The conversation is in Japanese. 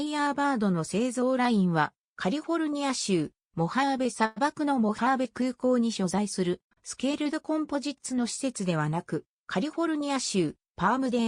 イヤーバードの製造ラインはカリフォルニア州モハーベ砂漠のモハーベ空港に所在するスケールドコンポジッツの施設ではなく、カリフォルニア州パームデー